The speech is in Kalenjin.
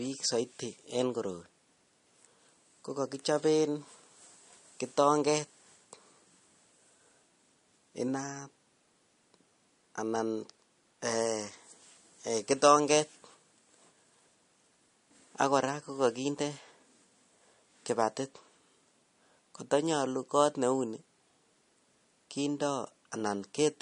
soiti en koroi ko kokichoben kitong'et inaat anan Um kitong'et ak kora ko kokinde kibatit kotonyolu koot neuni kindoo anan